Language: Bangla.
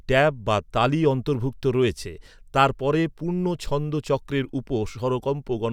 ট্যাপ বা তালি অন্তর্ভুক্ত রয়েছে, তারপরে পূর্ণ ছন্দ চক্রের উপস্বরকম্প